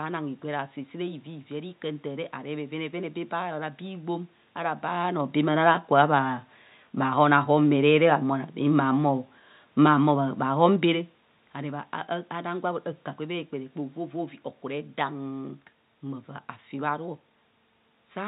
raa nang higwa orasi si re ivivi a ree bherene vene bee baa har ara bee igbon ara baa noo bamania ra hon a hon maa ree re bhahumo rapin ma humo ma mo humo bha hon bee re, anang gwe abhora akaa gwe bee kperke ovovovi okure daang mma vaa afi boo